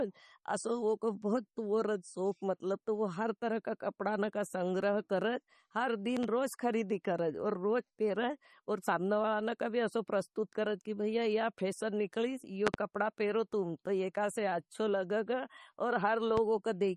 असाउ ओखा वो बहुत शौक पहरत। तो मतलब ताऊ वो हर तरह के कपड़ा का संग्रह करेज। हर दिन रोज खरीदी करेज और रोज़ पहनेज। और सामने वालन को भी ऐसो प्रस्तुत करेज। की भैया या फैशन निक्लाजिस यो कपड़ा पहनो तो या कहसे अच्छो लगेगा। और हर लोगों का